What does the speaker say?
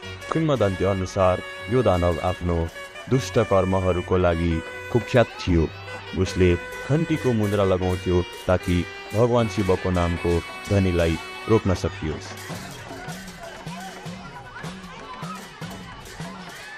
किम्बदन्ती अनुसार यो दानव आफ्नो दुष्ट कर्महरूको लागि कुख्यात थियो उसले घन्टीको मुद्रा लगाउँथ्यो ताकि भगवान् शिवको नामको ध्वनिलाई रोक्न सकियोस्